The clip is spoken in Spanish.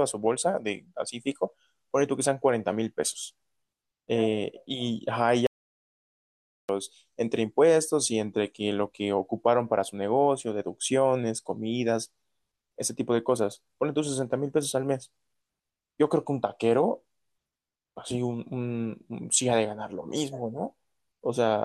a su bolsa, de, así fijo, pone tú que sean cuarenta mil pesos. Eh, y ajá, y los, entre impuestos y entre que lo que ocuparon para su negocio, deducciones, comidas, ese tipo de cosas. Pone tú sesenta mil pesos al mes. Yo creo que un taquero, así, un, un, un- sí ha de ganar lo mismo, ¿no? O sea,